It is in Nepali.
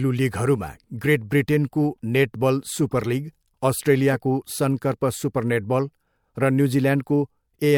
लिगहरूमा ग्रेट ब्रिटेनको नेटबल सुपरलिग, अस्ट्रेलियाको सनकर्प सुपर नेटबल र न्युजिल्यान्डको